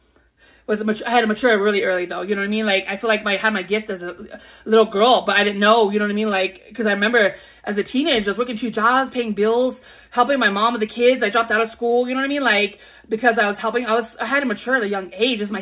was I had to mature really early though. You know what I mean? Like I feel like my had my gift as a little girl, but I didn't know. You know what I mean? Like because I remember as a teenager, I was working two jobs, paying bills, helping my mom with the kids. I dropped out of school. You know what I mean? Like because I was helping. I was I had to mature at a young age. Is my